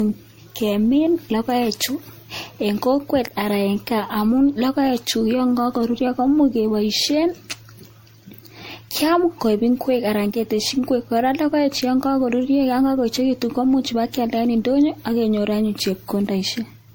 kemin logoek chu en kokwet anan en kaa amun logoek chu yon kakorurypo komuch keboisien kyam koik ngwek anan ketesyi ngwek kora logoek chu yon kakoruryo akoechekitun komuch kobakyalda en ndonyo akenyor anyun chepkondok.